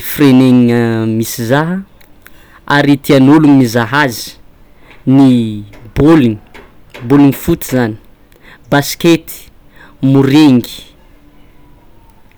firenegna misy zaha ary tian'ôlo mizaha azy: ny bôligny bôligny foot zany, basket, morengy.